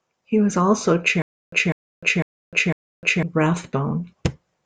He was also chairman Rathbone.